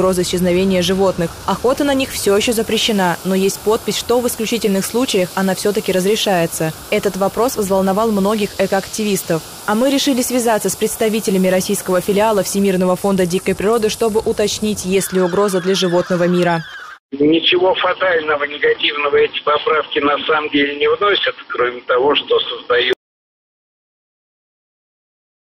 угрозой исчезновения животных. Охота на них все еще запрещена, но есть подпись, что в исключительных случаях она все-таки разрешается. Этот вопрос взволновал многих экоактивистов. А мы решили связаться с представителями российского филиала Всемирного фонда дикой природы, чтобы уточнить, есть ли угроза для животного мира. Ничего фатального, негативного эти поправки на самом деле не вносят, кроме того, что создают